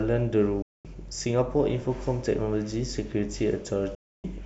Jalan Derum Singapore Infocomm Technology Security Authority